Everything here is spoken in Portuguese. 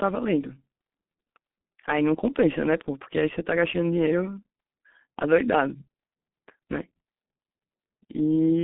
tava lendo. Aí não compensa, né, pô? Porque aí você tá gastando dinheiro adoidado, né? E